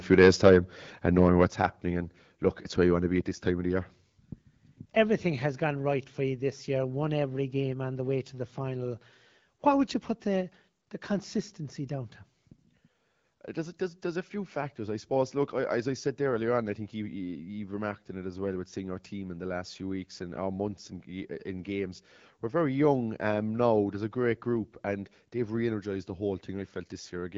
few days' time and knowing what's happening. And look, it's where you want to be at this time of the year. Everything has gone right for you this year. Won every game on the way to the final. What would you put the the consistency down to? there's, Does there's a few factors, I suppose. Look, I, as I said there earlier on, I think you, you, have remarked on it as well with seeing our team in the last few weeks and our months in, in games. We're very young um, now. There's a great group, and they've re energised the whole thing. I felt this year again.